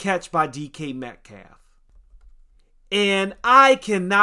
catch by DK Metcalf. And I cannot